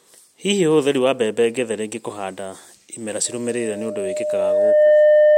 Hihi ũhũthĩri wa mbembe ng’ethe rĩngĩ kũhanda imera cirũmĩrĩire nĩ ũndũ wĩkĩkaga gũkũ?